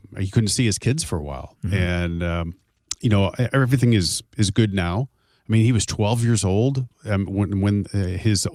He couldn't see his kids for a while. Mm-hmm. And um, you know everything is is good now. I mean he was 12 years old um, when when uh, his